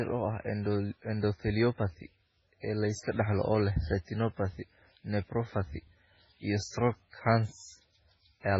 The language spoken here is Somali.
oo ah endotheliopathy ee la iska dhaxlo oo leh retinopathy, nephropathy, iyo stroke (HERNS) ayaa